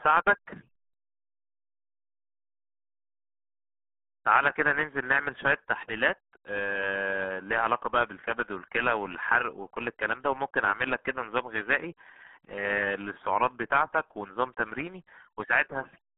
اساعدك تعالى كده ننزل نعمل شوية تحليلات آه... ليها علاقة بقى بالكبد والكلى والحرق وكل الكلام ده وممكن اعمل لك كده نظام غذائي آه... للسعرات بتاعتك ونظام تمريني وساعتها